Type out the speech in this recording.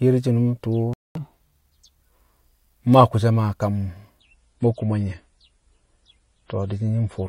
kiyer shi̱nu̱m tṵṵ mmaa kusam a kam bokkumel nye̱, to̱ dishi nyi